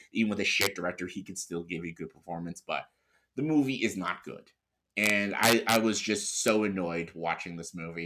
even with a shit director, he can still give you good performance. But the movie is not good, and I I was just so annoyed watching this movie.